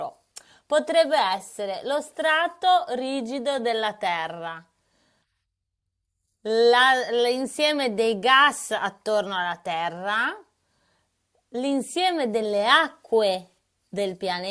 Potrebbe essere lo strato rigido della Terra, la- l'insieme dei gas attorno alla Terra, l'insieme delle acque del